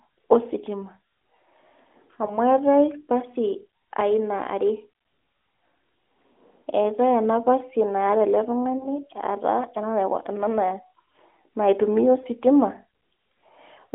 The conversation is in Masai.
ositima. Amu eetae pasi aina are. Eetae ena pasi naata ele tung'ani ataa ena naitumia ositima,